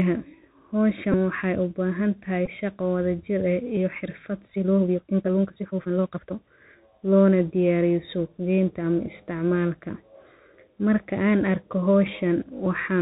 xowshan waxay ubaxantaxay shago wadajir ah iyo xirfad si loxubiyo in kalunka si xufaan logabto, lonadiyariyo suug qenta ama isticmalka, marka an arko xowshan waxan